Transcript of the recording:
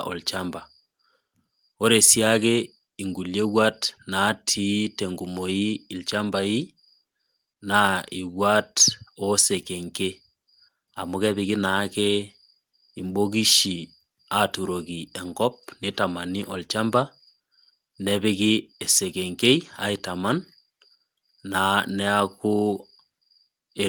olchamba. Ore sii ake iwuat natii tenkumoi ilchambai, naa iwuat oo isekenke, amu kepiki naake imbokishi aaturoki enkop, neitamani olchamba, nepiki esikengei aitaman, naa neaku